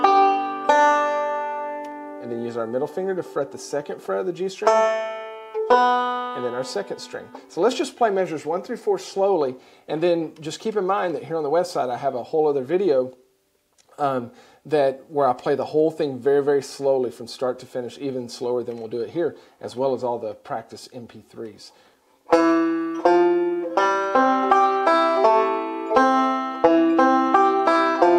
And then use our middle finger to fret the second fret of the G string and then our second string. So let's just play measures one through four slowly and then just keep in mind that here on the west side I have a whole other video um, that where I play the whole thing very, very slowly from start to finish, even slower than we'll do it here, as well as all the practice MP3s.